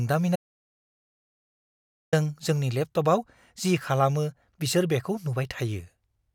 बिरोंदामिनारि जों जोंनि लेपटपआव जि खालामो बिसोर बेखौ नुबाय थायो।